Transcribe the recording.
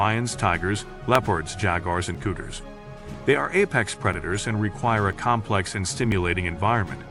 lions, tigers, leopards, jaguars, and cougars. They are apex predators and require a complex and stimulating environment